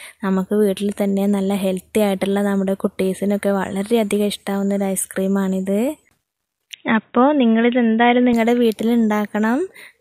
നമുക്ക് വീട്ടിൽ തന്നെ നല്ല ഹെൽത്തി ആയിട്ടുള്ള നമ്മുടെ കുട്ടീസിനൊക്കെ വളരെയധികം ഇഷ്ടമാവുന്ന ഒരു ഐസ്ക്രീമാണിത് അപ്പോൾ നിങ്ങളിത് എന്തായാലും നിങ്ങളുടെ വീട്ടിൽ ഉണ്ടാക്കണം